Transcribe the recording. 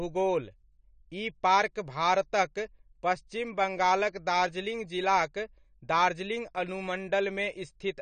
भूगोलः ई पार्क भारतक पश्चिम बङ्गालक दार्जिलिङ्ग जिलाक दार्जिलिङ्ग अनुमण्डलमे स्थित